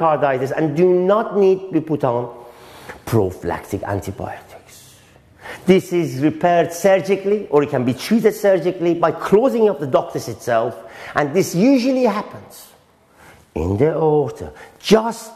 endocarditis and do not need to be put on prophylactic antibiotics. This is repaired surgically or it can be treated surgically by closing up the ductus itself and this usually happens in the aorta just